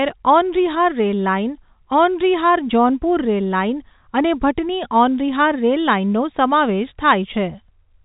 Aunrihar rail line, Aunrihar Jaunpur rail line અને Bhatni Aunrihar rail લાઇનનો સમાવેશ થાય છે.